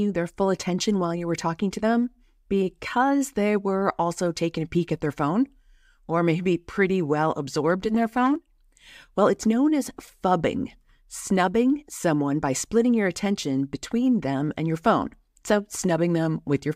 you their full attention while you were talking to them? because they were also taking a peek at their phone or maybe pretty well absorbed in their phone? Well, it's known as phubbing, snubbing someone by splitting your attention between them and your phone. So, snubbing them with your